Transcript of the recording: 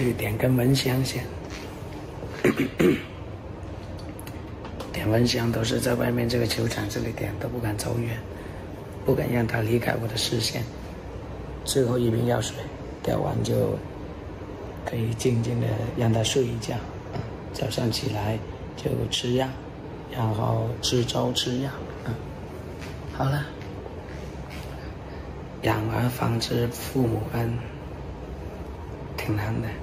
点根蚊香先。点蚊香都是在外面这个球场这里点，都不敢走远，不敢让他离开我的视线。最后一瓶药水，掉完就，可以静静的让他睡一觉。早上起来就吃药。然后知粥知雅，嗯，好了，养儿防之父母恩，挺难的，